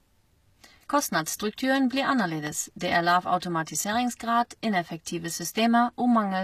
- Kostnadsstrukturen blir annerledes, det er lav automatiseringsgrad, ineffektive systemer og mangel